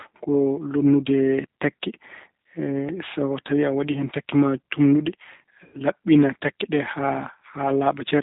ko lonnude tekke. so tawi a waɗi hen tekke ma tuumnuɗe, laɓɓina tekke ɗe haa- haa laaɓa cer,